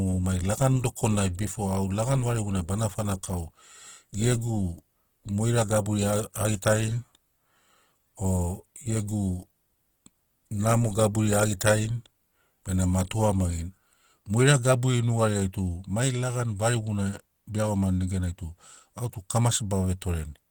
mu mai lagani dokonai bifo au lagan varigunai bana fana kau gegu moira gaburi a gitarini o gegu namo gaburi a gitarini benamo a tugamagini moira gaburi nugariai tu mai lagani varigunai be iagomani neganai tu au tu kamasi ba vetoreni